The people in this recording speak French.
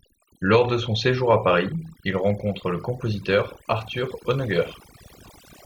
Lors de son séjour à Paris, il rencontre le compositeur Arthur Honegger.